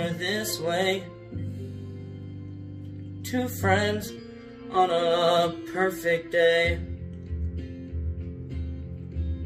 this way two friends on a perfect day.